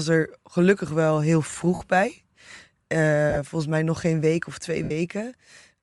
er gelukkig wel heel vroeg bij. Eh, volgens mij nog geen week of twee weken.